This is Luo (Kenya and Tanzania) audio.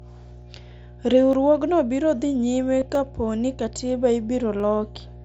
riwruogno biro dhi nyime kapo ni katiba ibiro loki